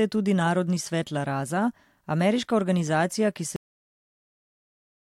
je tudi Narodni svet La Raza, ameriška organizacija, ki se